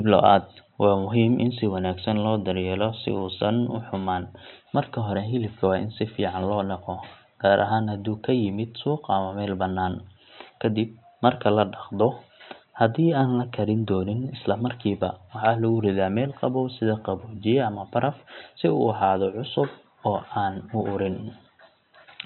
lo’aad , waa muhiim in si wanaagsan loo daryeelo si uusan u xumaan. Marka hore, hilibka waa in si fiican loo dhaqo, gaar ahaan haddii uu ka yimid suuq ama meel bannaan. Ka dib marka la dhaqdo, haddii aan la karin doonin isla markiiba, waxaa lagu ridaa meel qabow sida qaboojiye ama baraf, si uu u ahaado cusub oo aan u urin.